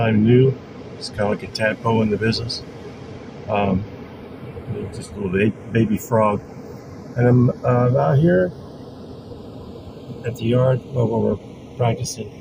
I'm new, it's kind of like a tadpole in the business. Um, just a little baby frog. And I'm, uh, out here at the yard where we're practicing.